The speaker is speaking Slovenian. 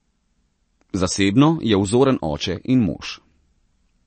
Zasebno je vzoren oče in mož.